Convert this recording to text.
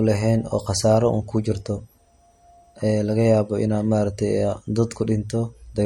uleheen oo khasaaro un kujirto, laga yaaba inuu dad kudinto